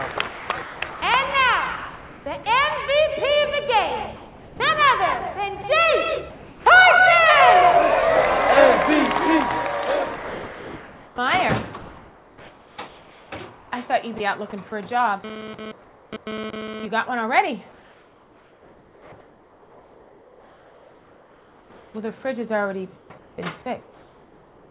And now, the MVP of the game, none other than Jace I thought you'd be out looking for a job. You got one already. Well, the fridge has already been fixed.